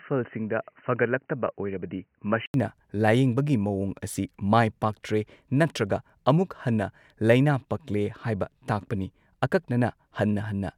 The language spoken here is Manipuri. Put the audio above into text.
ꯐꯜꯁꯤꯡꯗ ꯐꯒꯠꯂꯛꯇꯕ ꯑꯣꯏꯔꯕꯗꯤ, ꯃꯁꯤꯅ ꯂꯥꯌꯦꯡꯕꯒꯤ ꯃꯋꯣꯡ ꯑꯁꯤ ꯃꯥꯏ ꯄꯥꯛꯇ꯭ꯔꯦ ꯅꯠꯇꯔꯒ ꯑꯃꯨꯛ ꯍꯟꯅ ꯂꯩꯅꯥ ꯄꯛꯂꯦ ꯍꯥꯏꯕ ꯇꯥꯛꯄꯅꯤ ꯑꯀꯛꯅꯅ ꯍꯟꯅ ꯍꯟꯅ